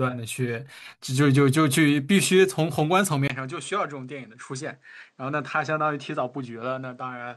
断的去，就就就就去必须从宏观层面上就需要这种电影的出现，然后呢，他相当于提早布局了，那当然